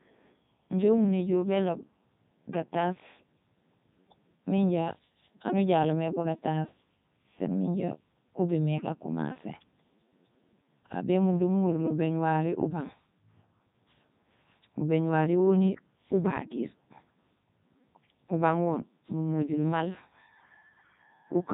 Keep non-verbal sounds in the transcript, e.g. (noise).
Injé umu néjool béloob gataas minja aan ujalo mé bun gataas, sén minja ubimé gakumasé. Aw bémundum uŋorul ubéñuwari ubang; ubéñuwari woni ubagiir, ubang wo numojul maal (noise)